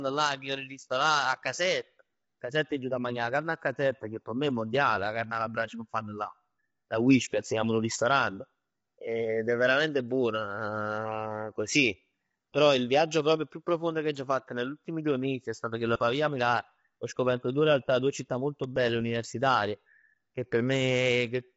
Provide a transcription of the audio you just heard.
là, i migliori ristoranti a Caserta. Caserta, è jut 'a magnà 'a carn 'a Caserta che p' me è mondiale, 'a carn alla brace ch' fann là. La s' chiamm 'o ristorante ed è veramente buona così. Però il viaggio proprio più profondo ch' aggio fatt negli ultimi due mesi è stato chill Pavia Milano, ho scoperto due realtà, due città molto belle, universitarie, che per me